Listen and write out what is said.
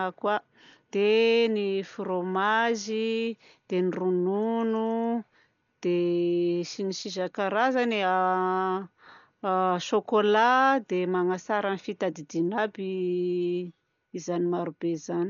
koa. Dia ny fromage, dia ny ronono, dia sy ny sisa isan-karazany e; a chocolat dia manatsara ny fitadidiana aby izany marobe izany.